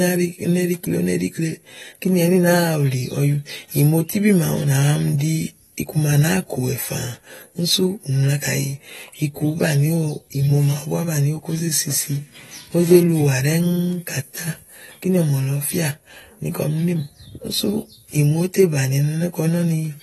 ná ɖi ú néɖi íkle, úné ɖi íkle úné ɖi íkle ú né ɖi íkle, kíni ɛɖí nàáa wùlì ɔyu ìmo tìbí màawu nà mi ɖi iku màa nàáa kòwɛ̀ fãã úni sú ù mla ni kayi iku ùú banìiówò ìmo màawu búá àá banìiówò kó zé sisi kó zé li ùwà ɖɛ́ŋú kàtá. kíni ɔ̀mɔ̀lɔ fía ni kɔm nɔ̀émì. úni sú ìmo oò tè bàniémi kɔ bu nɔ̀ ni